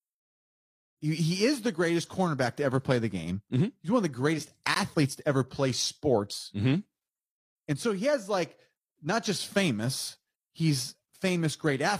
he is the greatest cornerback to ever play the game. Mm-hmm. He's one of the greatest athletes to ever play sports. Mm-hmm. And so he has like not just famous, he's famous, great